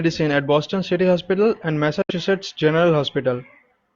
medicine at Boston City Hospital and Massachusetts General Hospital.